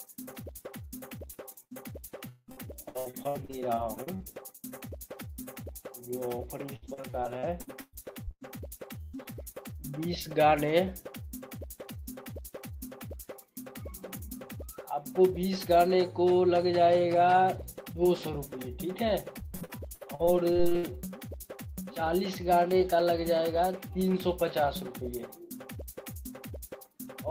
offer दे रहा हूँ जो ऑफर इस प्रकार है बीस गाने आपको बीस गाने को लग जाएगा दो सौ रुपये ठीक है और चालीस गाने का लग जाएगा तीन सौ पचास रुपये